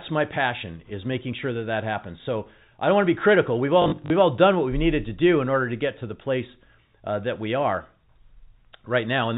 my passion is making sure that that happens. So I don't want to be critical. We've all we've all done what we needed to do in order to get to the place uh, that we are right now, and